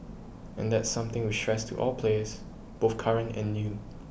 and that's something we stress to all players both current and new